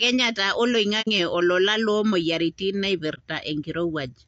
oloingange olola lo moyiaritin naipirta enkirowuaj.